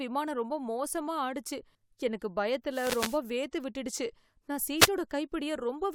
விமானம் ரொம்ப மோசமா ஆடிச்சு. எனக்கு பயத்துல ரொம்ப வேர்த்து விட்டுடுச்சு, நான் சீட்டோட கைப்பிடிய ரொம்பவே